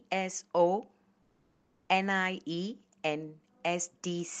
S O N I E and S D